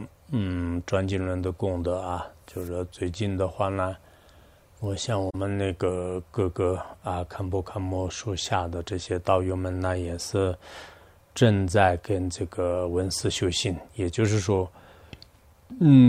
正在跟这个文思修行，也就是说，嗯，